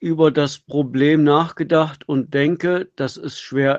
über das Problem nachgedacht und denke, dass es schwer